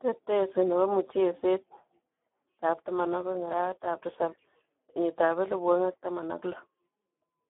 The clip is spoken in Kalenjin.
Tetesi nepo mucheset 12:07:2016.